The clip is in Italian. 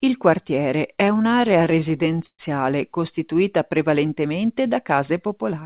Il quartiere è un'area residenziale, costituita prevalentemente da case popolari.